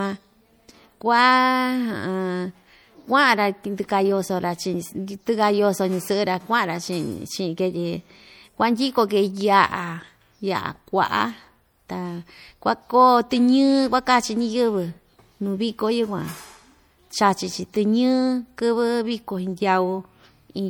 kua kuaꞌa‑ra ndɨkaa yoso‑ra chii ndɨka yoso ñisɨꞌɨ‑ra kuaꞌan‑ra chiꞌin chiꞌin‑ke tyi kuandɨko‑ke yaꞌa yaꞌa kuaꞌa ta kuakoo tɨñɨɨ kuaka‑chi ñiyɨvɨ nuu viko yukuan chachi‑chi tɨñɨɨ kɨvɨ viko xindyau iin